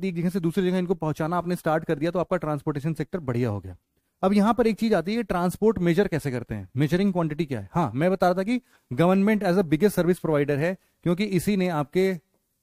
दी एक जगह से दूसरी जगह इनको पहुंचाना आपने स्टार्ट कर दिया तो आपका ट्रांसपोर्टेशन सेक्टर बढ़िया हो गया अब यहां पर एक चीज आती है ट्रांसपोर्ट मेजर कैसे करते हैं मेजरिंग क्वांटिटी क्या है हाँ मैं बता रहा था कि government as a biggest service provider है क्योंकि इसी ने आपके